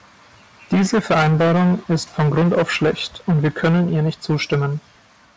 Diese Vereinbarung ist von Grund auf schlecht, und wir können ihr nicht zustimmen.